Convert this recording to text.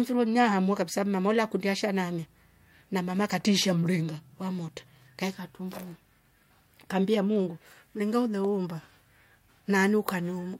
mfirwe mnahamua kabisa mnamola kundiasha name na mama katisha mrenga wa mota kaeka tungum kambia mungu lingao naumba nanuka nyo unuka